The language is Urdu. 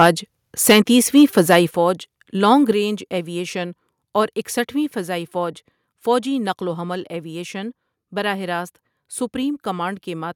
سینتیس ویں فضائی فوج لانگ رینج ایوی ایشن اور اکسٹھ ویں فضائی فوج فوجی نقل و حمل ایوی ایشن ، براہ راست سپریم کمانڈ کے